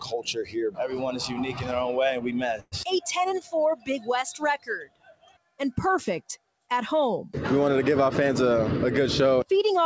culture here. Everyone is unique in their own way, and we mesh. A 10 and 4 Big West record and perfect at home. We wanted to give our fans a, a good show. Feeding